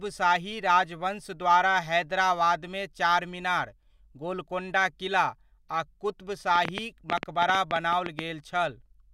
शाही राजवंश द्वारा हैदराबादमे चारमीनार, गोलकोण्डा किला आ क़ुत्ब शाही मकबरा बनाओल गेल छल।